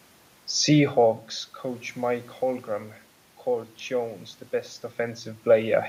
Seahawks coach Mike Holmgren called Jones the best offensive player